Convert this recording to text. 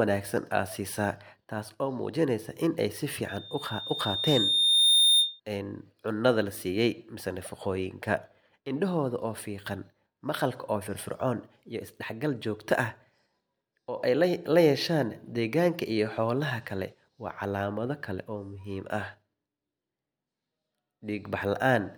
taasoo muujinaysa in ay si fiican u qaateen quudin. Indhahooda oo fiiqan, maqalka oo firfircoon, iyo isdhexgal joogto ah oo ay la yeeshaan deegaanka iyo xoolaha kale waa calaamado kale oo muhiim ah. Dhiig bax la’aan,